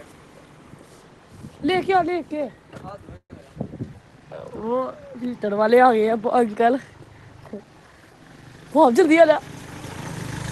ले लेके आओ के वो फिल्टर वाले आ गए हैं अंकल भाग जल्दी आ जा